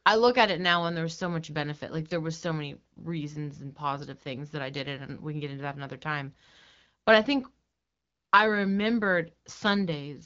I look at it now and there's so much benefit. Like there was so many reasons and positive things that I did it and we can get into that another time. But I think I remembered Sundays